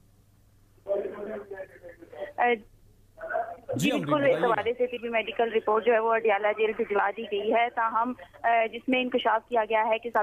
جی بالکل اس حوالے سے طبی میڈیکل رپورٹ جو ہے وہ اڈیالہ جیل سے دی گئی ہے تاہم جس میں انکشاف کیا گیا ہے کہ